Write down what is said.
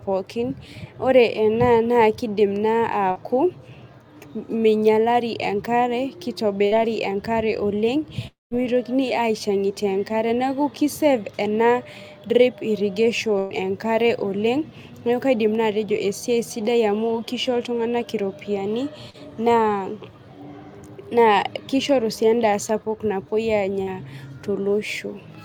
pookin ore ena naminyali enkare kitobirari enkare Oleng pemeitoki aishangitie enkare ,kisave ena drip irrigation enkare oleng na kaidim na atejo esiai sidai ena na kisho ltunganak orpiyani na kishoru si ni endaa sapuk tolosho.